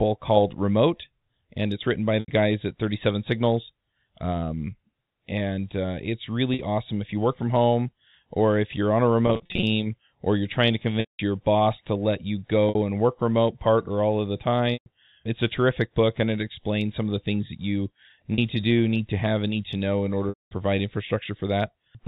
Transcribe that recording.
called Remote, and it's written by guys at 37 Signals. Um, and uh, it's really awesome if you work from home or if you're on a remote team or you're trying to convince your boss to let you go and work remote part or all of the time. It's a terrific book and it explains some of the things that you need to do, need to have, and need to know in order provide infrastructure for that.